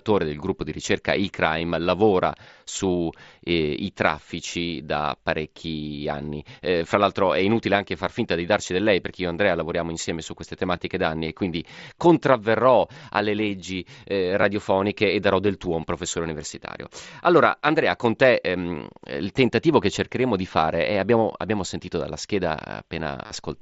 del gruppo di ricerca e-crime, lavora sui eh, traffici da parecchi anni. Eh, fra l'altro è inutile anche far finta di darci del lei perché io e Andrea lavoriamo insieme su queste tematiche da anni e quindi contravverrò alle leggi eh, radiofoniche e darò del tuo a un professore universitario. Allora, Andrea, con te ehm, il tentativo che cercheremo di fare è, abbiamo, abbiamo sentito da dalla scheda appena ascoltata